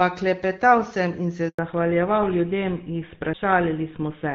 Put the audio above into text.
Pa klepetal sem in se zahvaljeval ljudem, jih spraševal, šalili smo se.